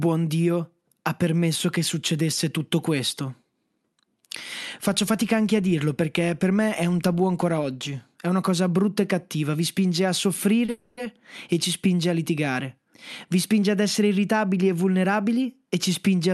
buon Dio ha permesso che succedesse tutto questo. Faccio fatica anche a dirlo perché per me è un tabù ancora oggi. È una cosa brutta e cattiva, vi spinge a soffrire e ci spinge a litigare. Vi spinge ad essere irritabili e vulnerabili e ci spinge a